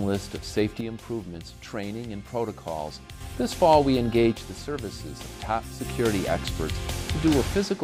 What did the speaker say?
list of safety improvements, training, and protocols, this fall we engaged the services of top security experts to do a physical